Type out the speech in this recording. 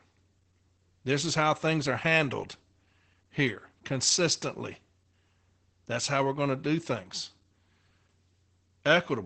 This is how things are handled here consistently. That's how we're going to do things. Equitable.